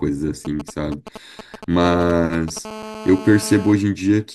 coisas assim, sabe? Mas eu percebo hoje em dia que